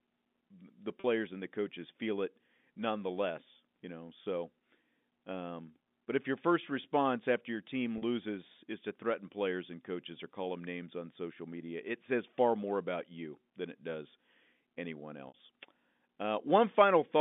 the players and the coaches feel it nonetheless, you know, so, um, but if your first response after your team loses is to threaten players and coaches or call them names on social media, it says far more about you than it does anyone else. Uh, one final